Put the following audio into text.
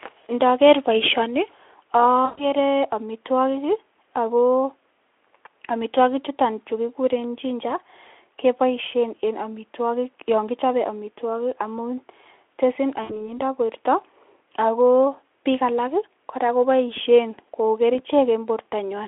Ndojer boisioni okere omitwogik ii ako omitwokichuton chu kokuren chinja ii keboisien en omitwogik yon kichobe omitwogik amun teshin onyinyindo borto, ako bik alak koraa koboishen kou kerichek en bortanywan